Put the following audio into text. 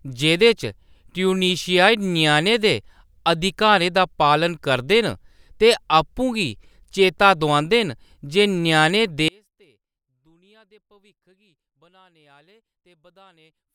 जेह्‌‌‌दे च ट्यूनीशियाई ञ्याणें दे अधिकारें दा पालन करदे न ते आपूं गी चेता दोआंदे न जे ञ्याणे देस ते दुनिया दे भविक्ख गी बनाने आह्‌ले ते बधाने-फलाने